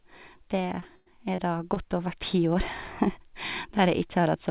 Det er da godt over ti år der jeg ikke har hatt